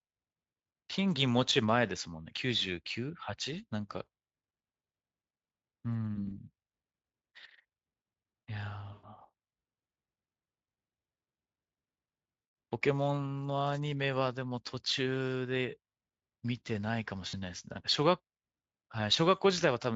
金銀もうちょい前ですもんね。99?8? なんか、うん。いやー、ポケモンのアニメはでも途中で見てないかもれないですね。なんか小学、はい、小学校時代は多分